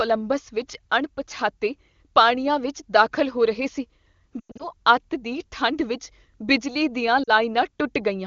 Columbus ਵਿੱਚ ਅਣਪਛਾਤੇ ਪਾਣੀਆਂ ਵਿੱਚ ਦਾਖ਼ਲ ਹੋ ਰਹੇ ਸੀ ਜਦੋਂ ਅਤਿ ਦੀ ਠੰਡ ਵਿੱਚ ਬਿਜਲੀ ਦੀਆਂ ਲਾਈਨਾਂ ਟੁੱਟ ਗਈਆਂ,